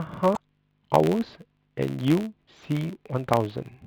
Yamaha Owls and you C one thousand